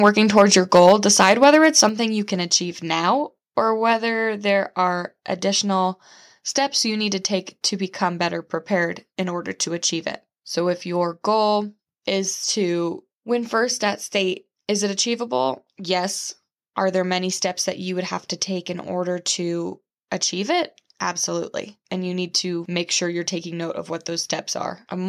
working towards your goal, decide whether it's something you can achieve now or whether there are additional steps you need to take to become better prepared in order to achieve it. So, if your goal is to win first at state, is it achievable? Yes. Are there many steps that you would have to take in order to achieve it? Absolutely. And you need to make sure you're taking note of what those steps are. A